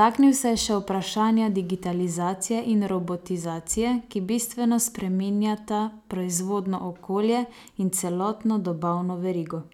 Dotaknil se je še vprašanja digitalizacije in robotizacije, ki bistveno spreminjata proizvodno okolje in celotno dobavno verigo.